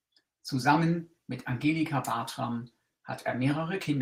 Zusammen mit Angelika Bartram hat er mehrere